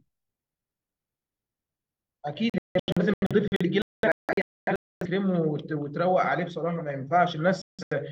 اكيد يا باشا ولازم الضيف اللي يجي لك على اي اكل لازم تكرمه وت- وتروق عليه بصراحه ما ينفعش الناس آه،